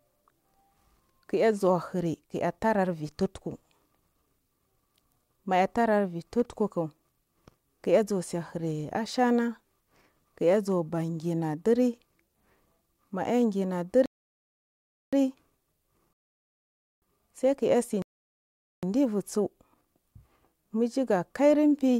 kiyazuwa hiri kiystera elhith uku maystara idhututkukun kiyazu tse hiri ashana kya zadanginadiri ma ing gina diri sai ki yatsi divutsu maijuga karya fhni